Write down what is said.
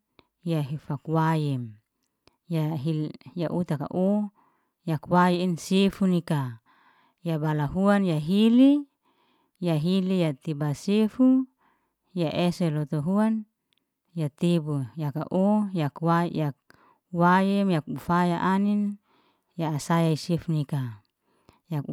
ya hifak kuwaim. Ya hil ya utaka u, yak wa'in sifun nika ya bala huan, ya hili ya hili ya teba sefu, ya esen lotu huan ya tebu, yaka u yak wai, yak waim yak faya anin, ya saya sif nika, ya